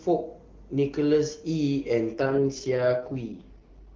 Fook Nicholas Ee and Tan Siah Kwee